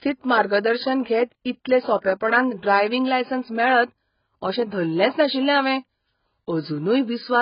मार्गदर्शन घेत इतले सोंपेपणान ड्रायविंग लायसन्स मेळत अशें धल्लेंच नाशिल्लें हावें. अजूनय विस्वास